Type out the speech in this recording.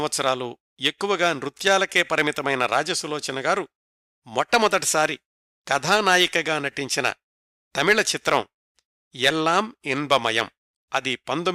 సంవత్సరాలు ఎక్కువగా నృత్యాలకే పరిమితమైన రాజసులోచన గారు మొట్టమొదటిసారి కథానాయికగా నటించిన తమిళ చిత్రం ఎల్లాం ఇన్బమయం అది పంతొమ్మిది